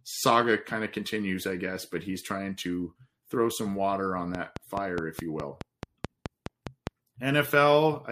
saga kind of continues, I guess, but he's trying to throw some water on that fire, if you will. NFL,